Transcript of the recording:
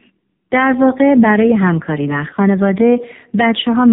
در واقع برای همکاری در خانواده بچه ها